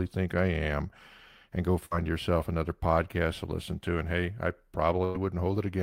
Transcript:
think I am, and go find yourself another podcast to listen to. And hey, I probably wouldn't hold it